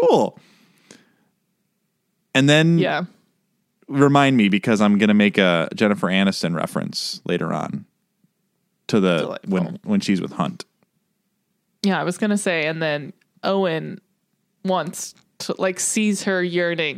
cool. And then yeah. remind me because I'm gonna make a Jennifer Aniston reference later on to the Delightful. when when she's with Hunt. Yeah, I was gonna say, and then Owen wants to like sees her yearning,